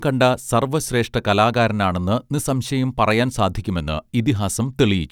കണ്ട സർവ്വശ്രേഷ്ഠ കലാകാരനാണെന്ന് നിസ്സംശയം പറയാൻ സാധിക്കുമെന്ന് ഇതിഹാസം തെളിയിച്ചു